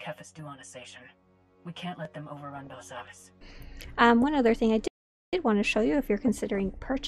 Kephess do on a station. We can't let them overrun Belsavis. Um, one other thing I did want to show you if you're considering